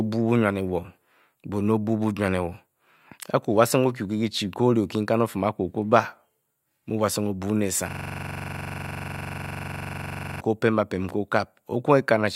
o-buu bunywa ne wo, bone o-buu bunwa ne wa. Aku wesing O-kyi ke kyichi a o-ri okinkan o-fim aku mu o-ba, wasing o-buu nensang o-pem kyiran